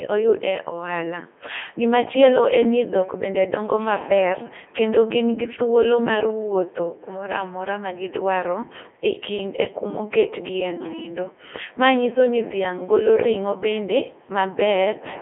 oyude ohala. Gimachielo en ni dhok dongo maber kendo gin gi thuolo mar wuotho kumoro amora magidwaro e kumoketgieo endo. Ma ng'iso ni dhiang' golo ring'o maber bende